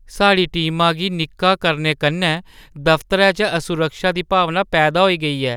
साढ़ी टीमा गी निक्का करने कन्नै दफतरै च असुरक्षा दी भावना पैदा होई गेई ऐ।